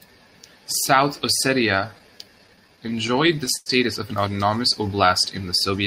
South Ossetia enjoyed the status of an autonomous oblast in the Soviet